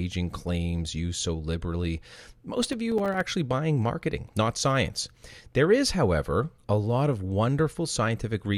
aging claims used so liberally. Most of you are actually buying marketing, not science. There is, however, a lot of wonderful scientific